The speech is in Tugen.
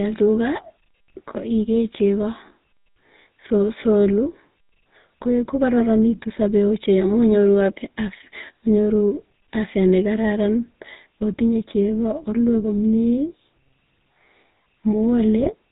tugo ko igee chegoo so soluu, kokararanitu, sapee ochei amuu onyoru apya, afya onyoruu afya nekararan, otinye chego, olue komie moale